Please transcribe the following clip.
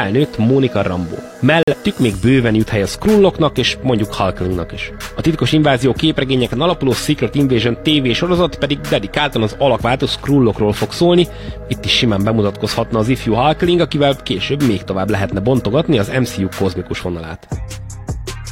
felnőtt Monica Rambo. Mellettük még bőven jut hely a Skrulloknak és mondjuk Hulklingnak is. A titkos invázió képregényeken alapuló Secret Invasion TV sorozat pedig dedikáltan az alakváltó Skrullokról fog szólni, itt is simán bemutatkozhatna az ifjú Hulkling, akivel később még tovább lehetne bontogatni az MCU kozmikus vonalát.